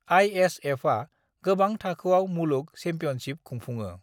आइएसएफआ गोबां थाखोआव मुलुग चेम्पियनशिप खुंफुङो।